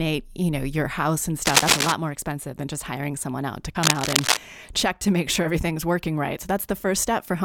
you know, your house and stuff. That's a lot more expensive than just hiring someone out to come out and check to make sure everything's working right. So that's the first step for